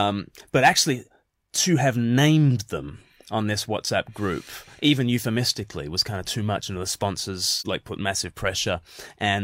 um, but actually to have named them on this WhatsApp group, even euphemistically, was kind of too much, and the sponsors like put massive pressure, and